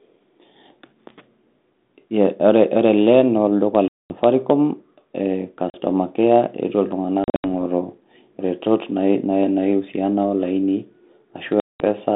Ore ele naa olduka safaricom e customer care, eetuo iltung'anak aing'oru iretetot naiusiana olaini, ashu mpesa,